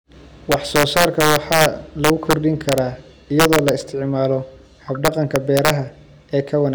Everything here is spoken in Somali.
Wax-soo-saarka waxa lagu kordhin karaa iyadoo la isticmaalo hab-dhaqanka beeraha ee ka